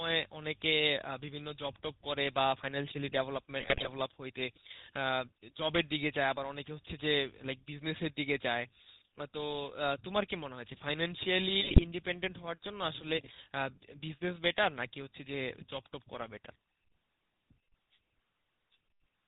সময় অনেকে আহ, বিভিন্ন জব টপ করে বা ফাইন্যান্সিয়ালি ডেভেলপমেন্ট ডেভেলপ হইতে জবের দিকে যায় আবার অনেকে হচ্ছে যে লাইক বিজনেসের দিকে যায় তো আহ, তোমার কি মনে হয় যে ফাইন্যান্সিয়ালি ইন্ডিপেন্ডেন্ট হওয়ার জন্য আসলে বিজনেস বেটার নাকি হচ্ছে যে জব টপ করা বেটার